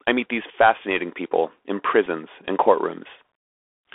I meet these fascinating people in prisons and courtrooms.